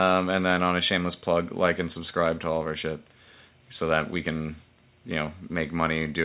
Um, and then on a shameless plug, like and subscribe to all of our shit so that we can, you know, make money doing